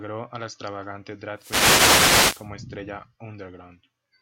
a la extravagante "drag queen" Divine como estrella "underground".